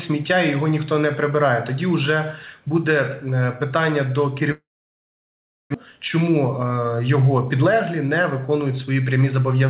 сміття, і його ніхто не прибирає. Тоді вже буде е, питання до керівника чому е, його підлеглі не виконують свої прямі зобов'язання,